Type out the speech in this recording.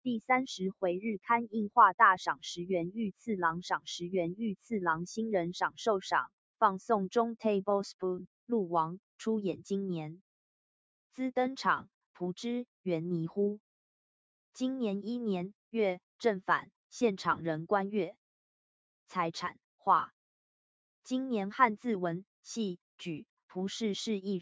第三十回日刊映画大赏十元玉次郎赏十元玉次郎新人赏受赏放送中 Tablespoon 鹿王出演今年资登场蒲之原尼乎今年一年月正反现场人观月财产化今年汉字文系。举，普世是一